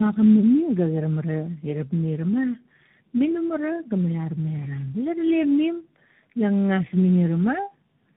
magimamin g kiram ara irap mi ira ma, mi num ara ga mila miaram. La rale mim la gasming ira ma.